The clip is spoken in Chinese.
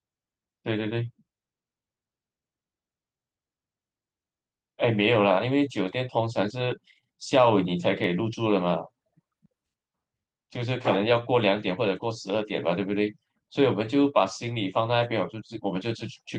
对对对，哎没有啦，因为酒店通常是下午你才可以入住的嘛。就是可能要过两点或者过十二点吧，对不对？所以我们就把行李放在那边，我就去我们就去去